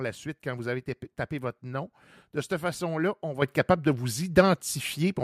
la suite quand vous avez tapé votre nom. De cette façon-là, on va être capable de vous identifier, puis on